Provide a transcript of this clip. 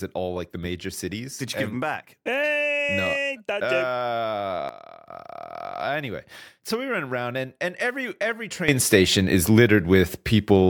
all like the major cities. Did you and give them back? Hey, no. uh, anyway, so we went around and and every every train station is littered with people